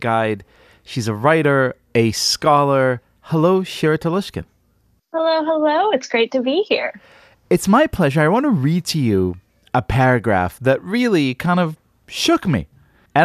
guide She's a writer, a scholar. Hello, Shira Telushkin. Hello, hello. It's great to be here. It's my pleasure. I want to read to you a paragraph that really kind of shook me. And